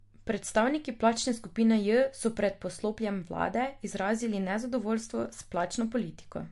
Predstavniki plačne skupine J so pred poslopjem vlade izrazili nezadovoljstvo s plačno politiko.